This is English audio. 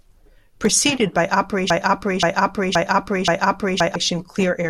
Preceded by Operation Operation Clear